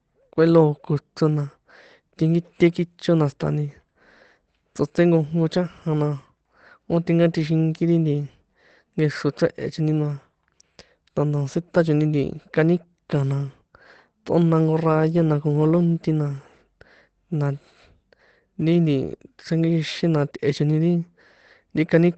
kue loco chrona, tinkite kichó na hasta nti tsotsé nkojnko chanja, na ó tinká tixinki ri nti nkexro chrehe̱ choni na, tanto siṭa choni canica na, ṭꞌona nko raya na ko nko lonti na, na ri nti xrankixinxin na tꞌe choni ri, ri canica